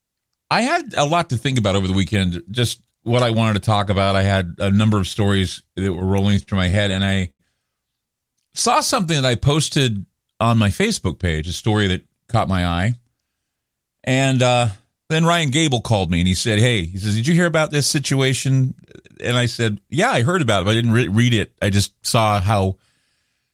I had a lot to think about over the weekend, just what I wanted to talk about. I had a number of stories that were rolling through my head, and I saw something that I posted on my Facebook page, a story that caught my eye. And uh, then Ryan Gable called me and he said, Hey, he says, Did you hear about this situation? And I said, Yeah, I heard about it, but I didn't re- read it. I just saw how